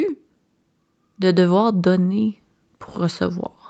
de devoir donner pour recevoir.